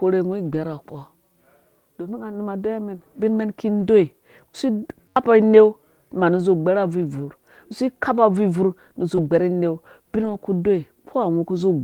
korhe ngɔ gberhɔ kpɔ domin nga num adeyiwa mɛn bin men ki doi su. khapɔ inu nu manu di gba abvurbvur su khapo bvurbvur nu manu zi gberv inua ubin ngɔ ku doi kpɔha ngɔ ku zi